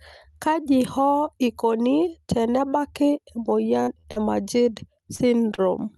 kaji hoo ikoni tenebaki emoyian e majeed sydrome?